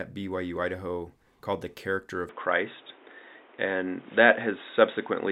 at BYU Idaho called "The Character of Christ," and that has subsequently